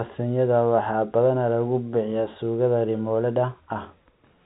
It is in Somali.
carsaanyada waxaa badanaa lagu bixiyaa suugo remoulade ah.